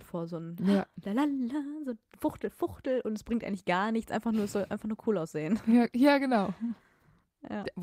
vor, so ein ja. Lalala, so Fuchtel, Fuchtel und es bringt eigentlich gar nichts, einfach nur, es soll einfach nur cool aussehen. Ja, ja genau. Ja. Wo